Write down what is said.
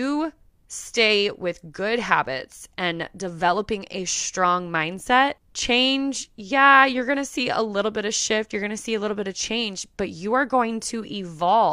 you stay with good habits and developing a strong mindset, change, yeah, you're going to see a little bit of shift, you're going to see a little bit of change, but you are going to evolve